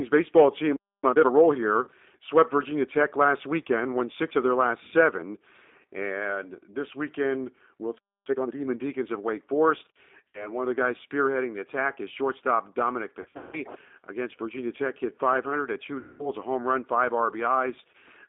baseball team on a bit of a roll here. Swept Virginia Tech last weekend, won six of their last seven. And this weekend, we'll take on the Demon Deacons of Wake Forest. one of the guys spearheading the attack is shortstop Dominic Pitelli against Virginia Tech. Hit 500 at two a home run, five RBIs.